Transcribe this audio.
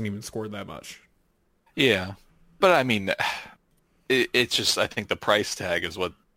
even scored that much. Yeah, but I mean, it's just I think the price tag is what